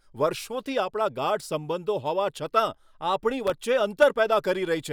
વર્ષોથી આપણા ગાઢ સંબંધો હોવા છતાં, આપણી વચ્ચે અંતર પેદા કરી રહી